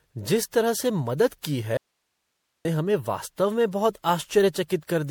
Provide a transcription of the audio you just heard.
जिस तरह से मदद की है हमें वास्तव में बहुत आश्चर्यचकित कर